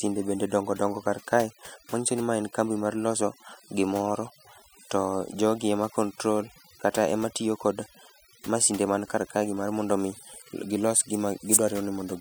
masinde bende dongo dongo kar kae. Man'gisi ni mae en kambi mar loso gimoro to, jogi ema control kata ema tiyo kod masinde man kar kae mar mondo omi gilso gimagidwaro ni mondo